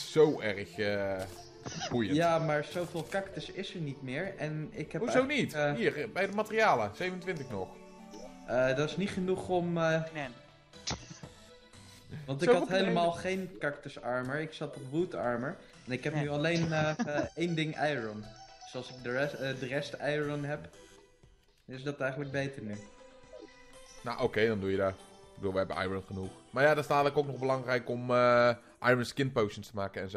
zo erg... Ja, maar zoveel cactus is er niet meer. En ik heb Hoezo niet? Eh, Hier, bij de materialen. 27 nog. Eh, dat is niet genoeg om... Uh... Want ik had helemaal geen cactus armor. Ik zat op wood armor. En ik heb nu alleen één ding iron. Dus als ik de rest, de rest iron heb, is dat eigenlijk beter nu. Nou oké, dan doe je dat. Ik bedoel, we hebben iron genoeg. Maar ja, dat is dadelijk ook nog belangrijk om iron skin potions te maken en